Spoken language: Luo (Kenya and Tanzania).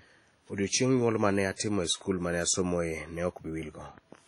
Odiechieng' nyuol ma ne atimo e skul ma ne asomoe ne ok bi wilgo